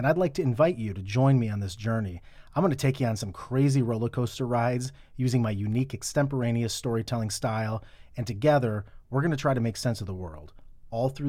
and I'd like to invite you to join me on this journey. I'm going to take you on some crazy roller coaster rides using my unique extemporaneous storytelling style, and together, we're going to try to make sense of the world, all through